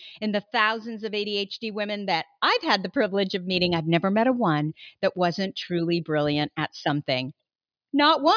In the thousands of ADHD women that I've had the privilege of meeting, I've never met a one that wasn't truly brilliant at something. Not